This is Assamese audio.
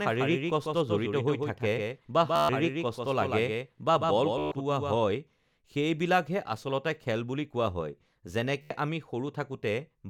শাৰীৰিক কষ্ট জড়িত হৈ থাকে বা শাৰীৰিক কষ্ট লাগে বা বল খটুৱা হয় সেইবিলাকহে আচলতে খেল বুলি uhh কোৱা হয় যেনেকে আগতে আমি সৰু থাকোতে